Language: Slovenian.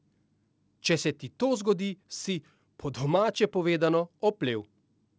Če se ti to zgodi, si, po domače povedano, oplel.